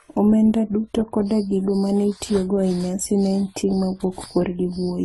Omenda duto koda gigo ma ne itiyogo e nyasi ne en ting` mawuok korgi wuoyi.